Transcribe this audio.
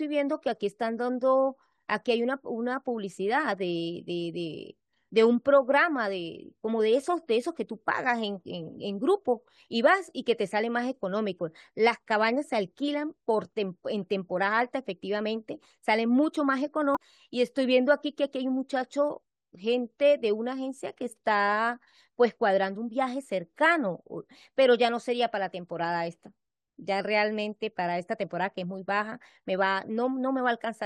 viendo que aquí están dando, aquí hay una, una publicidad de, de, de, de un programa de, como de esos, de esos que tú pagas en, en, en grupo y vas y que te sale más económico. Las cabañas se alquilan por tem- en temporada alta, efectivamente, salen mucho más económicas. Y estoy viendo aquí que aquí hay un muchacho gente de una agencia que está pues cuadrando un viaje cercano, o- pero ya no sería para la temporada esta. Ya realmente para esta temporada que es muy baja, me va, no, no me va a alcanzar